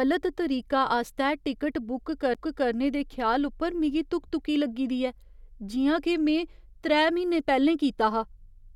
गलत तरीका आस्तै टिकट बुक करने दे ख्याल उप्पर मिगी धुक धुकी लग्गी दी ऐ, जि'यां के में त्रै म्हीने पैह्लें कीता हा।